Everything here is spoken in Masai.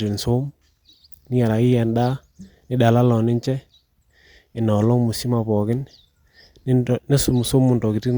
Children's Home, niyiarakiki endaa, nidalala oninche, inolong musima pookin. Nisumusumu ntokiting